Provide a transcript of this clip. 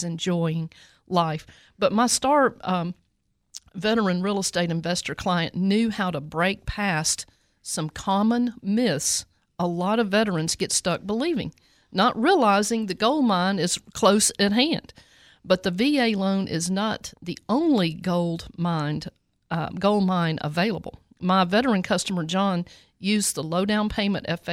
enjoying life. But my star. Um, veteran real estate investor client knew how to break past some common myths a lot of veterans get stuck believing, not realizing the gold mine is close at hand. But the VA loan is not the only gold mine, uh, gold mine available. My veteran customer John used the low down payment